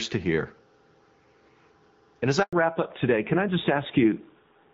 to hear. And as I wrap up today, can I just ask you,